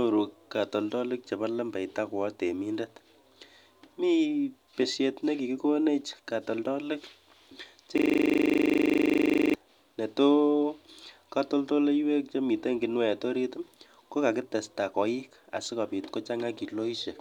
katoltoleiwek chepo lembekta kiranyoru katoltoleiwek chetinye koiik chechang KO magat kekachi kertamkony chopik